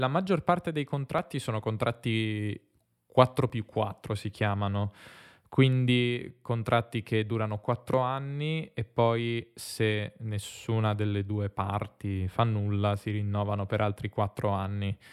maggior parte dei contratti sono contratti 4 più 4 si chiamano, quindi contratti che durano 4 anni e poi se nessuna delle due parti fa nulla si rinnovano per altri 4 anni